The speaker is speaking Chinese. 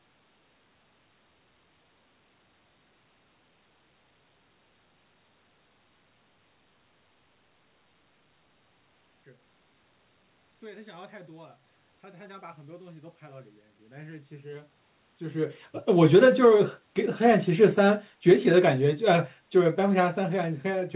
是。对，他想要太多了，他他想把很多东西都拍到里边去，但是其实就是呃我觉得就是给《黑暗骑士三》崛起的感觉，就呃就是《蝙蝠侠三》黑暗黑暗崛